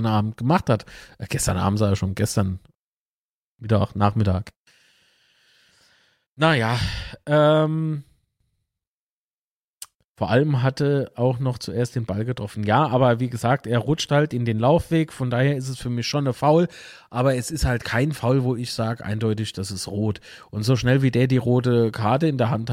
Abend gemacht hat. Äh, gestern Abend sei er schon, gestern Mittag, Nachmittag. Naja, ähm, vor allem hatte auch noch zuerst den Ball getroffen. Ja, aber wie gesagt, er rutscht halt in den Laufweg. Von daher ist es für mich schon eine Foul. Aber es ist halt kein Foul, wo ich sage eindeutig, das ist rot. Und so schnell wie der die rote Karte in der Hand